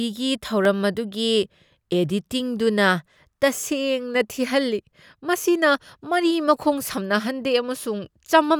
ꯇꯤ.ꯚꯤ.ꯒꯤ ꯊꯧꯔꯝ ꯑꯗꯨꯒꯤ ꯑꯦꯗꯤꯇꯤꯡꯗꯨꯅ ꯇꯁꯦꯡꯅ ꯊꯤꯍꯜꯂꯤ ꯫ ꯃꯁꯤꯅ ꯃꯔꯤ ꯃꯈꯣꯡ ꯁꯝꯅꯍꯟꯗꯦ ꯑꯃꯁꯨꯡ